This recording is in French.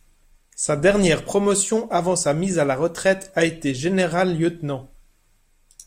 Sa dernière promotion avant sa mise à la retraite a été Generalleutnant.